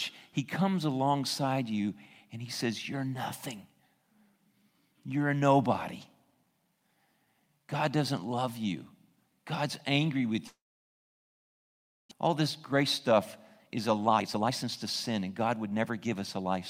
he comes alongside you and he says, You're nothing, you're a nobody. God doesn't love you. God's angry with All this grace stuff is a lie. It's a license to sin, and God would never give us a license